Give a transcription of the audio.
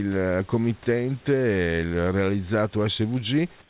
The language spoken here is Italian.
il committente il realizzato SVG